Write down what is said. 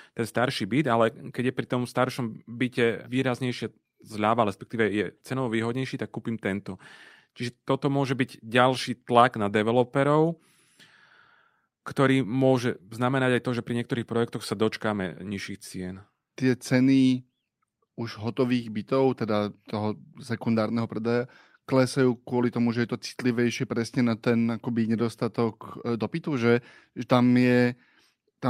ten starší byt, ale keď je pri tom staršom byte výraznejšie zľava, respektíve je cenovo výhodnejší, tak kúpim tento. Čiže toto môže byť ďalší tlak na developerov, ktorý môže znamenať aj to, že pri niektorých projektoch sa dočkáme nižších cien. Tie ceny už hotových bytov, teda toho sekundárneho predaja, klesajú kvôli tomu, že je to citlivejšie presne na ten akoby nedostatok e, dopytu, že tam je tam